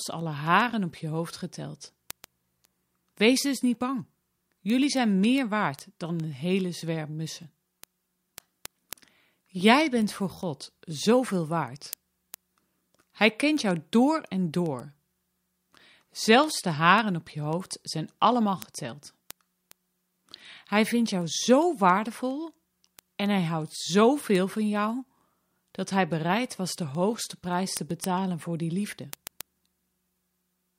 alle haren op je hoofd geteld. Wees dus niet bang. Jullie zijn meer waard dan een hele zwerm mussen. Jij bent voor God zoveel waard. Hij kent jou door en door. Zelfs de haren op je hoofd zijn allemaal geteld. Hij vindt jou zo waardevol en hij houdt zoveel van jou dat hij bereid was de hoogste prijs te betalen voor die liefde.